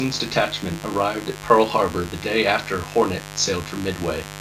detachment arrived at Pearl Harbor the day after "Hornet" sailed for Midway.